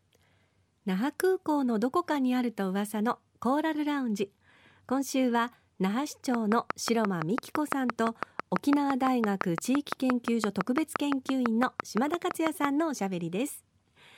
のどこかにあると噂のコーラルラウンジ今週は那覇市長の白間美希子さんと沖縄大学地域研究所特別研究員の島田克也さんのおしゃべりです